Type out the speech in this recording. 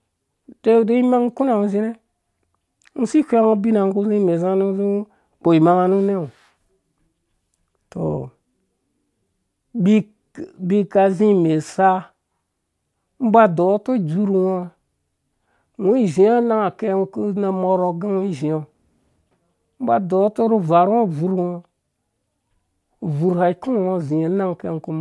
tɔ da imang kuna ngɔ. zinɛ ngɔ si whengo ubina ngɔ kuzi mesa nu zi kpo imanga ninɛ tɔh mbi kazi mesa ba dorh tɔ dzur ngɔ ngɔ zingo anatɔ nu ng kɛ ngɔ ku morkhɔ gɛ ngɔ zingɔ ba dorh varhe ngɔ buvrah ngɔ bvurha ku ngɔ zi rhs ngang ke ngɔ. ku